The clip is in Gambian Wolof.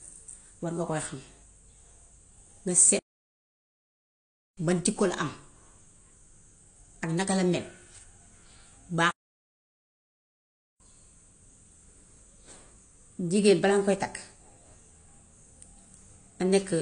war nga koy xam, nga seetlu ba jikkoom am ak naka la mel. Baax Jigéen balaaŋ koy takk. Nëkka